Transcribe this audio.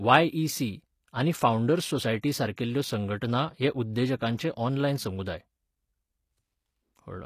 YEC., आनी founders society सारकिल्ल्यो संघटना हे उद्देजकांचे ऑनलायन समुदाय.